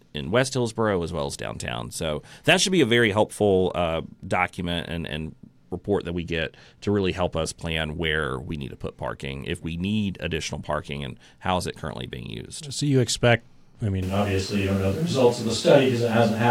in West Hillsborough as well as downtown. So that should be a very helpful uh, document and, and report that we get to really help us plan where we need to put parking, if we need additional parking, and how is it currently being used. So you expect I mean, obviously, you don't know the results of the study because it hasn't